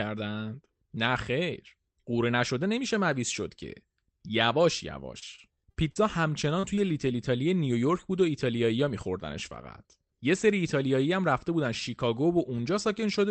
کردند نه خیر قوره نشده نمیشه مویز شد که یواش یواش پیتزا همچنان توی لیتل ایتالی نیویورک بود و ایتالیایی‌ها میخوردنش فقط یه سری ایتالیایی هم رفته بودن شیکاگو و اونجا ساکن شده